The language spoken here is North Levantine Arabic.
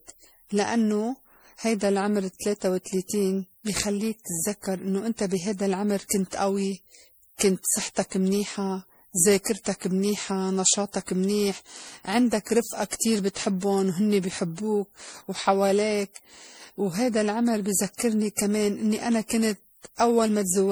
لإنّو هيدا العمر التليتا وتلاتين بي خلّيك تتزكّر إنّو إنت بي هيدا العمر كنت أوي، كانت صحتك منيحة، ذاكرتك منيحة، نشاطك منيح، عندك رفئة كتير بتحبّن وهنّي بي حبّوك وحواليك وهيدا العمر بي زكّرني كمان إنّي أنا كنت أوّل ما